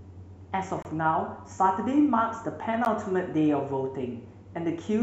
as of now Saturday marks the penultimate day of voting and the queue